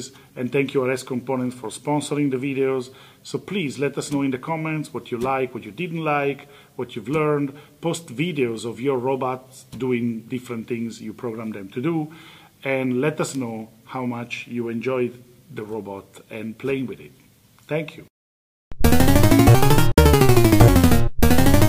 and thank you RS Components for sponsoring the videos. So please let us know in the comments what you like, what you didn't like, what you've learned. Post videos of your robots doing different things you program them to do and let us know how much you enjoyed the robot and playing with it. Thank you.